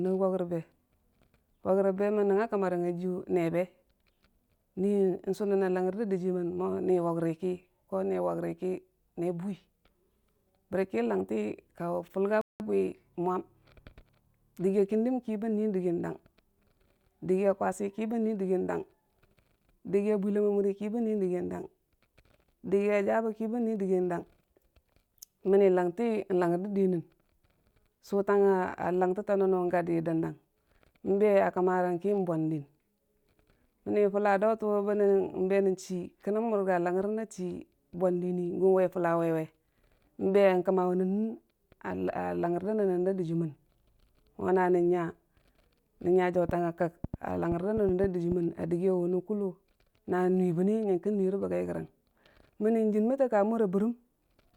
nən waukrəm wauk rəbe mən nəng nga kəmmarang ajiiyu n'neebe nui sʊnən na langngər da dəjɨɨm ma waukriki nee bʊwi bərki langtii ka fulla ga wi mwan dəgi ya kindim ki bən nui dəggi dang dəggiya kwasi ki bənnui dəggin dang dəggi ya bwilam a muriki bən nui dəggin dang, dəggi ya jabeke bən nur dəggin dang mənni langtihii hangngər dənnən sʊ tngngazanstəta nʊnu ga də dəndang, n'be a kəmmarang ki n'bwon dən mənni fulla a daurən wʊ kən be nən chi kənən murga hangngər a chi bwo dənni kən wai fulla waie n'be kəməvenən nəng a hangngər da nən nən daa dəjɨɨmmən mo na nən nya jautang nga kak a langngər da nən da dəjɨɨmmən dəggi ya wune kʊlə na nui bənne yəngkə nui bə gai gəri m,ənni jən bətə ka mura bərəm